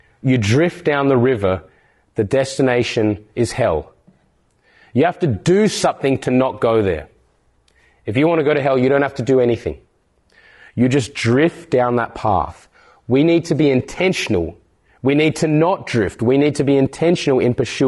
You drift down the river, the destination is hell. You have to do something to not go there. If you want to go to hell, you don't have to do anything. You just drift down that path. We need to be intentional. We need to not drift. We need to be intentional in pursuing